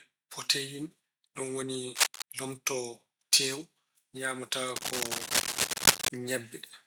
poteyin, ɗum woni lomto tewu, ñaamata ko ñebbe.